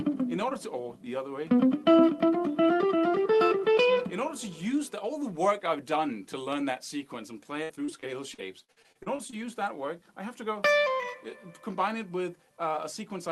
in order to or the other way in order to use the, all the work I've done to learn that sequence and play it through scale shapes in order to use that work I have to go uh, combine it with uh, a sequence I